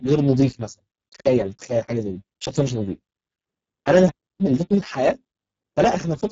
غير نظيف مثلا تخيل تخيل حاجه زي دي الشخص ده مش نظيف هل انا هعمل ده طول الحياه فلا احنا في فتره